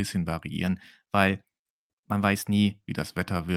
bisschen variieren, weil man weiß nie, wie das Wetter